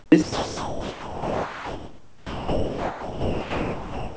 this